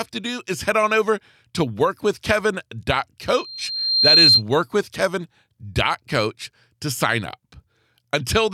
to do is head on over to workwithkevin.coach. That is workwithkevin.coach to sign up. Until